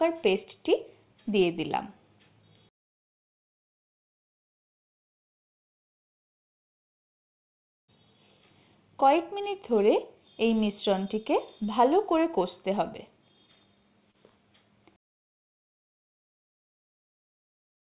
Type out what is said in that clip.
পেস্টটি দিয়ে দিলাম কয়েক মিনিট ধরে এই মিশ্রণটিকে ভালো করে কষতে হবে